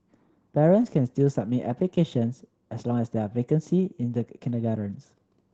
parents can still submit applications as long as there are vacancies in the kindergartens